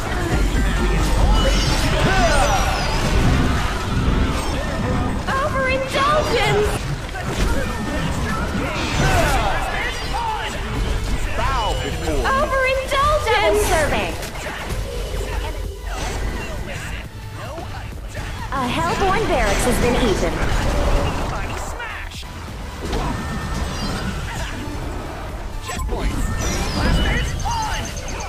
Hellborn barracks has been eaten. smash!